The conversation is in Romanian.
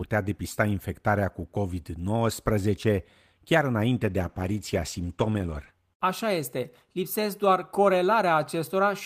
putea depista infectarea cu COVID-19 chiar înainte de apariția simptomelor. Așa este, lipsesc doar corelarea acestora și